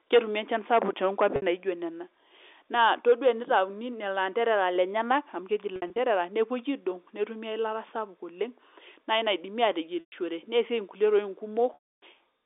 ketumi enchan sapuk tonkwapi naijo nona na itodua enitauni lolo anderera napoi aidong netumi eilata sapuk oleng nai naidimi ateyierisho neasieki ntokitin kumok